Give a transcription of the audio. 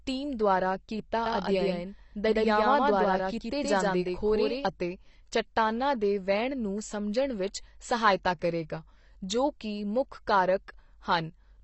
team ਦੁਆਰਾ ਕੀਤਾ ਅਧਿਐਨ ਦਰਿਆਵਾਂ ਦੁਆਰਾ ਕੀਤੇ ਜਾਂਦੇ ਖੋਰੇ ਅਤੇ ਚਟਾਨਾਂ ਦੇ ਵਹਿਣ ਨੂੰ ਸਮਝਣ ਵਿੱਚ ਸਹਾਇਤਾ ਕਰੇਗਾ, ਜੋ ਕਿ ਮੁੱਖ ਕਾਰਕ ਹਨ